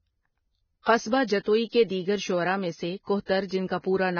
قصبہ جتوئی کے دیگر شعراء میں سے کہتر جن کا پورا